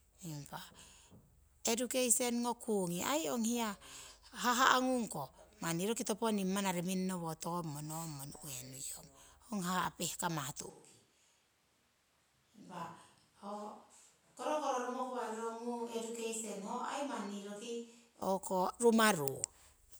Education ko kukie ko aii ong hahuh manni toponing norummo nuye nuie yong. Ho hahuh pehkora no nawah. Impa ho korokoro rommokauah roroku kung aii ong education aii manni roki rumaru.